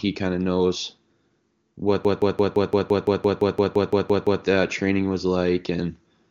he kind of knows what that training was like and